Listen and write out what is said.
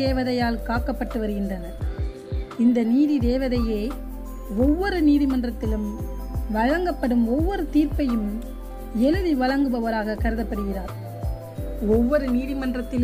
தேவதையால் காக்கப்பட்டு வருகின்றனர் இந்த நீதி தேவதையே ஒவ்வொரு நீதிமன்றத்திலும் வழங்கப்படும் ஒவ்வொரு தீர்ப்பையும் எழுதி வழங்குபவராக கருதப்படுகிறார் ஒவ்வொரு நீதிமன்றத்திலும்